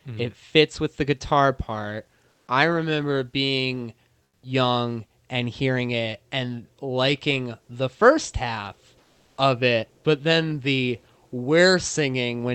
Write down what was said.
Mm-hmm. It fits with the guitar part. I remember being young and hearing it and liking the first half of it, but then the we're singing when